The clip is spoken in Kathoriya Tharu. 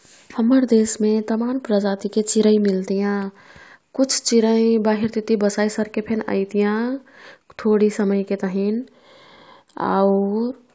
हम्मर देशमे तमान प्रजातिके चिरै मिल्तियाँ। कुछ चिरै बहिरतिती बसाई सरके फेन अइतियाँ थोडी समयके तहिन। आऊ